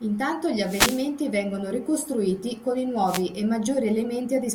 Intanto gli avvenimenti vengono ricostruiti con i nuovi e maggiori elementi a